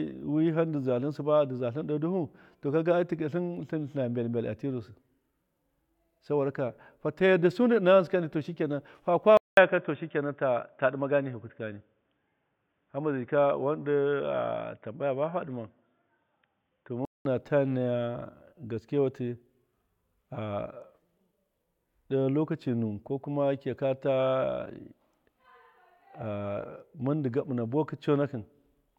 wiham dɨ zatlɨn siba dɨ zatlɨn ɗe duhu to kaga tiga tlɨn tlɨna mbel mbel a tirusɨ saboda haka hada yardasu ndi ɨna ghɨnsɨka du to shikenan fa kwa bayaka to shikenam ta ɗɨmaga nihɨ kutɨ kani hamba zai jika wan ɗo tambaya baha ɗɨman domin mɨna ta naya gaskewatɨ ɗe lokaci nuwɨn ko kuma kiyata mɨn dɨ gaɓɨna buwaka ta conakɨn.